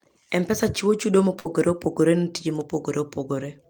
M-Pesa chiwo chudo mopogore opogore ne tije mopogore opogore.